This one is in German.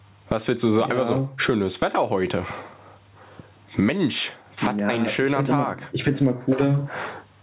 Was willst du so ja. einfach so, schönes Wetter heute? Mensch, was ja, ein schöner ich Tag. Immer, ich finde es immer cooler,